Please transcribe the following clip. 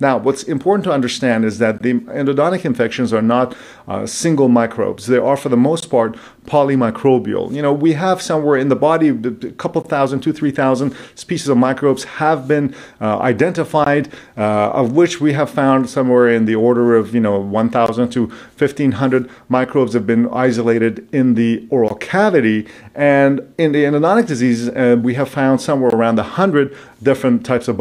Now, what's important to understand is that the endodontic infections are not uh, single microbes. They are, for the most part, polymicrobial. You know, we have somewhere in the body a couple thousand, two, three thousand species of microbes have been uh, identified, uh, of which we have found somewhere in the order of you know 1,000 to 1,500 microbes have been isolated in the oral cavity, and in the endodontic disease, uh, we have found somewhere around 100 different types of